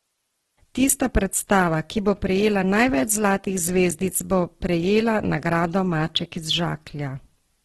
Tista predstava, ki bo prejela največ zlatih zvezdic, bo prejela nagrado Maček iz žaklja.